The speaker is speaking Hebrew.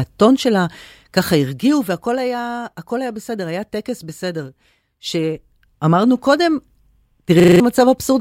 והטון שלה ככה הרגיעו, והכל היה, היה בסדר, היה טקס בסדר. שאמרנו קודם, תראי מצב אבסורד